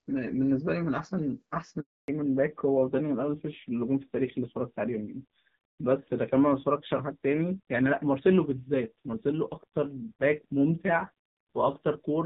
م- بالنسبة لي من احسن احسن تقريبا باك هو ودانيال الفيش اللي جم في التاريخ اللي اتفرجت عليهم بس لكن ما اتفرجتش على حد تاني يعني لا مارسيلو بالذات مارسيلو اكتر باك ممتع واكتر كوره